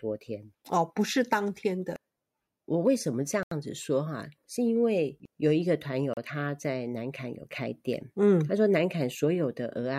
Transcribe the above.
多天哦，不是当天的。我为什么这样子说哈？是因为有一个团友他在南坎有开店，嗯，他说南坎所有的鹅啊，